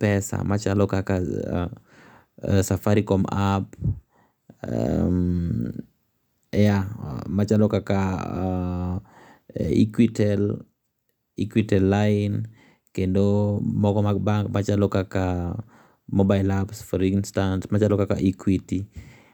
pesa machalo kaka safaricom app yea, machalo kaka equitel line kendo moko mag bank machalo kaka mobile apps for instance machalo kaka equity,